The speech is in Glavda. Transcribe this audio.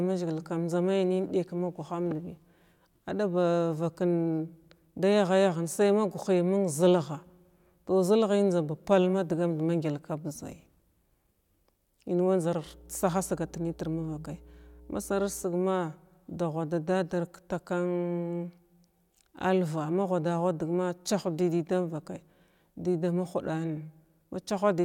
zhigəl kam njza may nən ɗyak ma guhamdəy aɗba vakən da yagha-yaghan say ma guhun məng zilgha tow zilghən njza ba pal ma dgamda magyəl ka ghuzay inwa njar sahasagat nətir ma vakay ma sarit sig ma da ghwada dadar ka taka’an alva ma ghrada ghrad gama chauhdəy dəda mənvakay dəda ma huɗan ma chahwa dəy